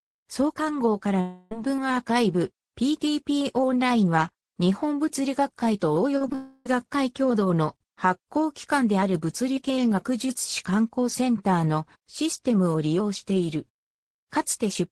総刊号から論文アーカイブ PTP オンラインは日本物理学会と応用物学会共同の発行機関である物理系学術史観光センターのシステムを利用している。かつて出